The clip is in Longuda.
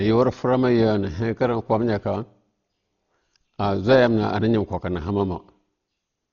yore frama ye hankar kumnyaka hana nyab zwanyabna hana nyeb kulakuna ma en hamama.